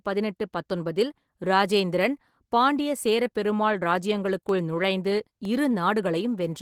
பதினெட்டு-பத்தொன்பதில் இராஜேந்திரன் பாண்டிய, சேரப் பெருமாள் ராஜ்ஜியங்களுக்குள் நுழைந்து இரு நாடுகளையும்